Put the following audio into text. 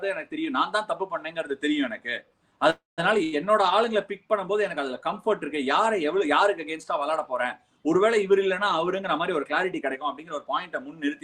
எனக்கு தெரியும் நான் தான் தப்பு பண்ணேங்கிறது தெரியும் எனக்கு அதனால என்னோட ஆளுங்களை பிக் பண்ணும்போது எனக்கு அதுல கம்ஃபர்ட் இருக்கு யாரை எவ்வளவு யாருக்கு அகேன்ஸ்டா விளாட போறேன் ஒருவேளை இவர் இல்லைன்னா அவருங்கிற மாதிரி ஒரு கிளாரிட்டி கிடைக்கும் அப்படிங்கிற ஒரு பாயிண்ட்டை முன் நிறுத்தி